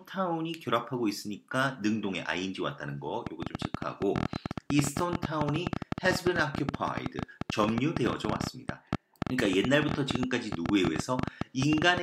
스톤타운이 결합하고 있으니까 능동에 ing 왔다는 거 요거 좀 체크하고 이 스톤타운이 has been occupied 점유되어져 왔습니다. 그러니까 옛날부터 지금까지 누구에 의해서 인간에